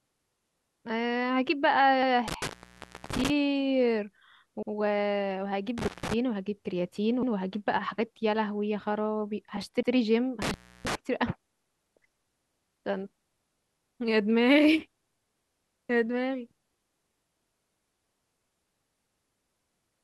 آه هجيب بقى كتير و- وهجيب بروتين وهجيب كرياتين وهجيب بقى حاجات يا لهوي يا خرابي هشتري جيم كتير أوي يا دماغي يا دماغي